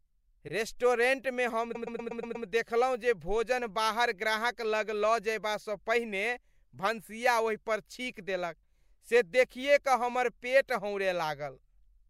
Restaurant मे हम देखलहुँ जे भोजन बाहर ग्राहक लग लऽ जयबासँ पहिने भनसिया ओहिपर छीक देलक, से देखिए कऽ हमर पेट हौंरय लागल ।